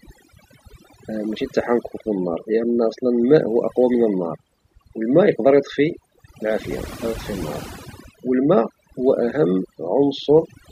ماشي التحكم في النار لأن أصلا الماء هو أقوى من النار، الماء يقدر يطفي العافية، والماء هو أهم عنصر